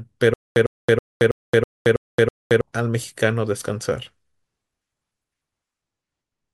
pero al mexicano descansar.